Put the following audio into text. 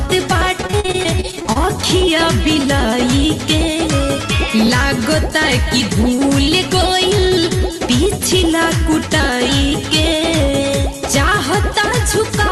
बाटे अखिया बिलाई के लागता कि भूल गई पिछला कुटाई के